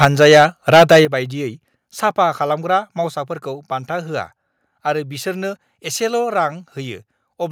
हानजाया रादाय बायदियै साफा खालामग्रा मावसाफोरखौ बान्था होआ आरो बिसोरनो एसेल'रां होयो